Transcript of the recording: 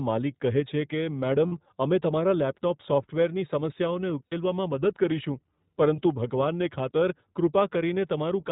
માલિક કહે છે કે, મેડમ, અમે તમારા લેપટોપ સોફ્ટવેરની સમસ્યાઓને ઉકેલવામાં મદદ કરીશું પરંતુ ભગવાનને ખાતર, કૃપા કરીને તમારૂ